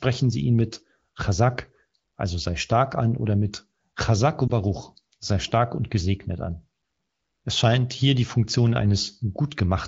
sprechen sie ihn mit Chazak, also sei stark an, oder mit Chazak Baruch, sei stark und gesegnet an. Es scheint hier die Funktion eines gut gemacht